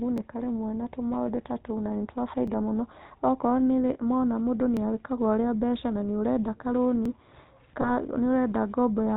ngĩgunĩka rĩmwe na tũmaũndũ ta tũu, na nĩ twa baida mũno. Okorwo mona mũndũ nĩ ekaga ũrĩa mbeca na nĩ ũrenda karũni, ka nĩ ũrenda ngomba ya